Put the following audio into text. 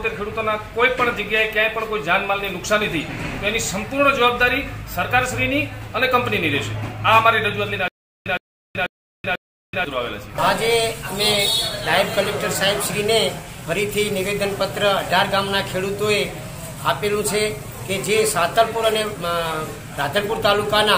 બોતેર ખેડૂતોના કોઈ પણ જગ્યાએ ક્યાંય પણ કોઈ જાનમાલની નુકસાનીથી તો એની સંપૂર્ણ જવાબદારી સરકારશ્રીની અને કંપનીની રહેશે આ અમારી રજૂઆત મિત્રો આવેલા છે આજે અમે નાયબ કલેક્ટર સાહેબશ્રીને ફરીથી નિવેદનપત્ર અઢાર ગામના ખેડૂતોએ આપેલું છે કે જે સાતરપુર અને રાધનપુર તાલુકાના